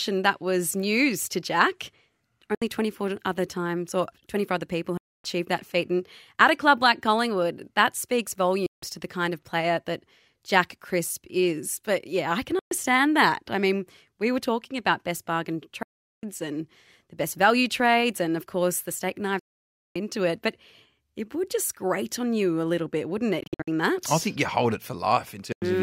and that was news to Jack. Only 24 other times or 24 other people achieved that feat. And at a club like Collingwood, that speaks volumes to the kind of player that Jack Crisp is. But yeah, I can understand that. I mean, we were talking about best bargain trades and the best value trades, and of course, the steak knives, into it. But it would just grate on you a little bit, wouldn't it, hearing that? I think you hold it for life in terms mm. of